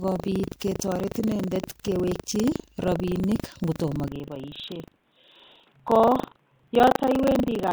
asikobit ketoret inendet kewekchi robinik ngotomo keboishe ko yoto iwendi